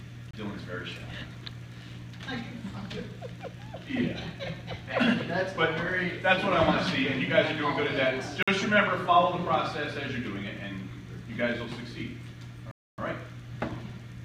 Dylan is very shy. Yeah. but that's what I want to see, and you guys are doing good at that. Just remember, follow the process as you're doing it you guys will succeed. All right?